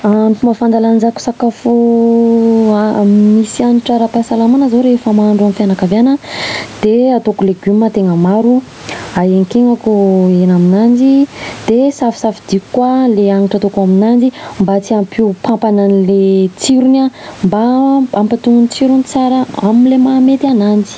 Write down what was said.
Fomba fanjalanjako sakafo a- misy hanitra ara-pahasalamana zao rehefa mahandro ho an'ny fianakaviana: de ataoko legioma tegna maro, ahenkenako hena aminanjy, de safisafidiko koa le hanitra ataoko aminanjy mba tsy hampihoampampana anle tsirony an, mba hampatonony tsirony tsara amle mahamety ananjy.